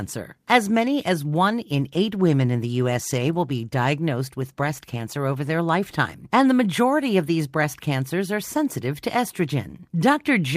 cancer. As many as one in eight women in the USA will be diagnosed with breast cancer over their lifetime, and the majority of these breast cancers are sensitive to estrogen. Dr.